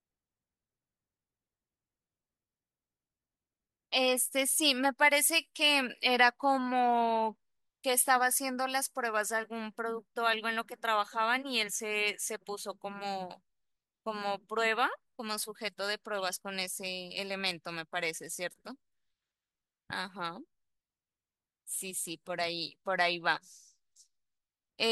Este sí, me parece que era como que estaba haciendo las pruebas de algún producto, algo en lo que trabajaban y él se, se puso como, como prueba, como sujeto de pruebas con ese elemento, me parece, ¿cierto? Ajá. Sí, sí, por ahí, por ahí va.